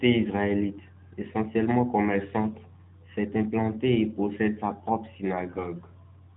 israélite, essentiellement commerçante, s'est implantée et possède sa propre synagogue.